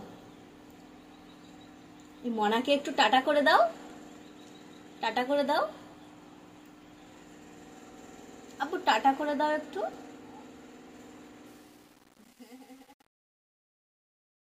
মনাকে একটু টাটা করে দাও টাটা করে দাও আপু টাটা করে দাও একটু